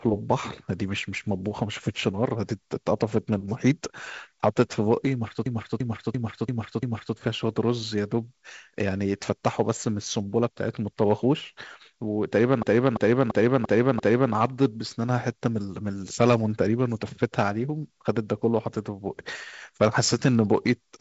طحلب بحر دي مش مش مطبوخه ما شافتش نار دي اتقطفت من المحيط حطيت في بقي محطوط فيها شويه رز يا دوب يعني يتفتحوا بس من السنبله بتاعتهم ما اتطبخوش وتقريبا عضت بسنانها حته من ال- من السلمون تقريبا وتفتها عليهم خدت ده كله وحطيته في بقي فانا حسيت ان بقي